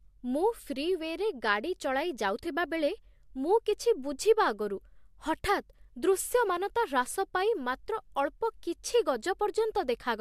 ମୁଁ ଫ୍ରିୱେରେ ଗାଡ଼ି ଚଳାଇ ଯାଉଥିବାବେଳେ ମୁଁ କିଛି ବୁଝିବା ଆଗରୁ ହଠାତ୍ ଦୃଶ୍ୟମାନତା ହ୍ରାସ ପାଇ ମାତ୍ର ଅଳ୍ପ କିଛି ଗଜ ପର୍ଯ୍ୟନ୍ତ ଦେଖାଗଲା।